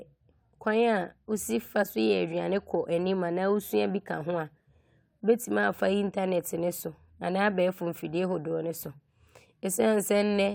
kwan a wosi fa so yɛ aduane kɔ anim anaa wosua bi ka ho a, wobɛtim aafa intanɛte so anaa abɛɛfo mfidie ahodoɔ ne so esiane sɛ nnɛ